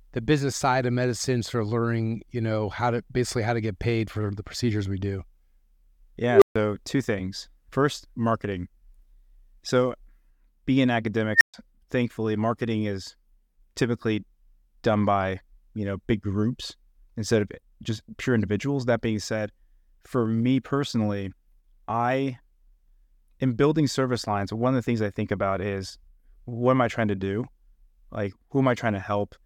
the business side of medicine, sort of learning, you know, how to basically how to get paid for the procedures we do? Yeah. So two things. First, marketing. So, being academics, thankfully, marketing is typically done by you know, big groups instead of just pure individuals. That being said, for me personally, I in building service lines, one of the things I think about is what am I trying to do? Like who am I trying to help